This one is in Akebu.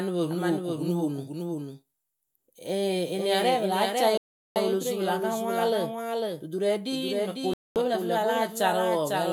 ama nɨ pǝ nɨ po ku kɨ nɨ po nuŋ. eniarɛɛ pɨ láa ca yɨ pɨ lo suu pɨ la ka ŋʊaalɨ. Duturǝ ɖii nɔ, wɨlǝkpɨwe pɨ lǝ fɨ pɨ a láa ca rɨ wɔɔ, pɨ ya